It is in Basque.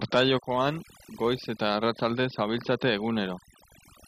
Karta jokoan goiz eta arratsalde zabiltzate egunero.